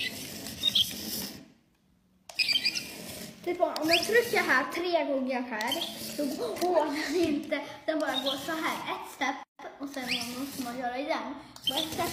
Typ om jag trycker här tre gånger här, då går den inte. Den bara går så här, ett steg och sen måste man göra igen. Och ett steg